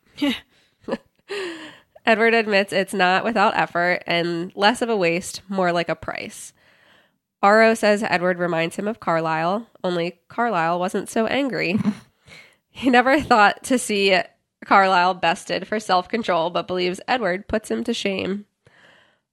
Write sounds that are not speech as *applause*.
yeah. *laughs* Edward admits it's not without effort and less of a waste, more like a price. Aro says Edward reminds him of Carlisle, only Carlisle wasn't so angry. *laughs* *laughs* He never thought to see Carlisle bested for self control, but believes Edward puts him to shame.